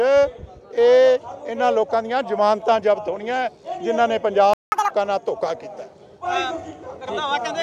ਇਹ ਇਹਨਾਂ ਲੋਕਾਂ ਦੀਆਂ ਜ਼ਮਾਨਤਾਂ ਜ਼ਬਤ ਹੋਣੀਆਂ ਜਿਨ੍ਹਾਂ ਨੇ ਪੰਜਾਬ ਦੇ ਲੋਕਾਂ ਨਾਲ ਧੋਖਾ ਕੀਤਾ ਕਰਦਾਵਾ ਕਹਿੰਦੇ